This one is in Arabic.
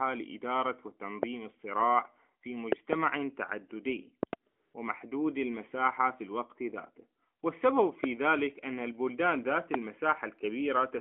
لإدارة وتنظيم الصراع في مجتمع تعددي ومحدود المساحة في الوقت ذاته والسبب في ذلك أن البلدان ذات المساحة الكبيرة